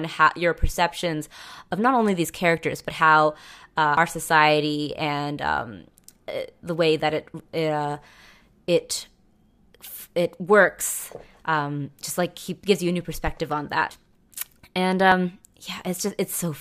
how, your perceptions of not only these characters but how uh, society and um, uh, the way that it uh, it it works. Um, just like he gives you a new perspective on that, and um, yeah, it's just it's so